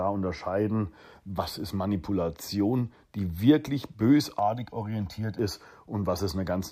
klar unterscheiden, was ist Manipulation, die wirklich bösartig orientiert ist und was ist eine ganz